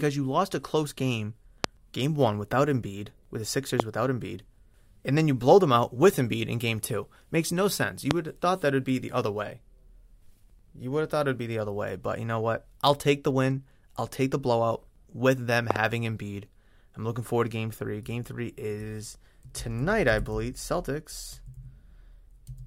because you lost a close game, game one without Embiid, with the Sixers without Embiid, and then you blow them out with Embiid in game two. Makes no sense. You would have thought that would be the other way. You would have thought it would be the other way, but you know what? I'll take the win. I'll take the blowout with them having Embiid. I'm looking forward to game three. Game three is tonight, I believe. Celtics.